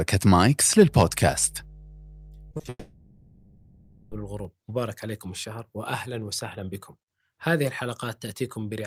مايكس للبودكاست مشاهدي قبل الغروب مبارك عليكم الشهر وأهلا وسهلا بكم هذه الحلقات تأتيكم